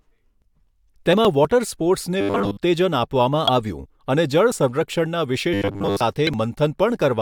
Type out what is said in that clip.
તેમાં વોટર સ્પોર્ટસને પણ ઉત્તેજન આપવામાં આવ્યું, અને જળસંરક્ષણના વિશેષજ્ઞો સાથે મંથન પણ